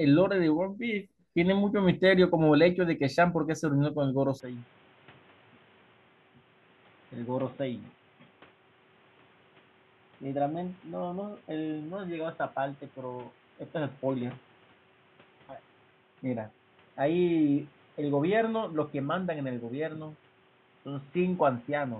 el lore de One Piece tiene mucho misterio, como el hecho de que Shan, ¿por qué se reunió con el Gorosei? El Gorosei. Literalmente, no, no, él no he llegado a esa parte, pero esto es spoiler. Mira, ahí el gobierno, los que mandan en el gobierno, son cinco ancianos